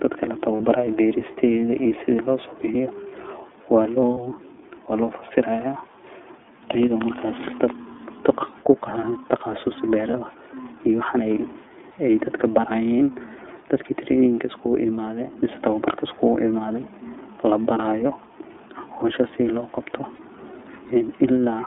dadka latoowbaraya beeristedha iyo sidhii loosobixiyo waa loo fasiraya iyadho markas oo dad kutaqasusaka beeradha iyo waxan ey dadka barayaan dadka training iskuguimadhe mise towbarka iskuguimadhe labaraayo howsha sidha loo qabto ila